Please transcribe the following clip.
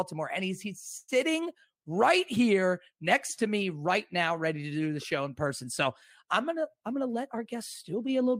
Baltimore, and he's he's sitting right here next to me right now, ready to do the show in person. So I'm gonna I'm gonna let our guest still be a little